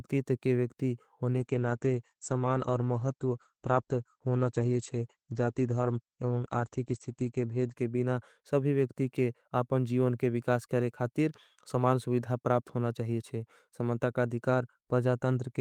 विक्तित के विक्ति होने के नाते समान और। महत्व प्राप्त होना चाहिए छे जाती धर्म और आर्थीक स्थिती के। भेद के बिना सभी विक्ति के आपन जीवन के विकास करे। खातीर समान सुविधा प्राप्त होना चाहिए छे। समानता का अधिकार परजातन्तर